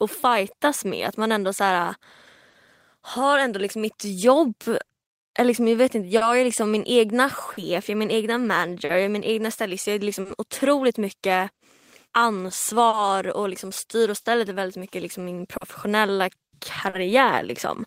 att fightas med. Att man ändå så här, har ändå liksom mitt jobb Liksom, jag, vet inte, jag är liksom min egna chef, jag är min egna manager, jag är min egna stylist. Jag är liksom otroligt mycket ansvar och liksom styr och ställer till väldigt mycket liksom min professionella karriär. Liksom.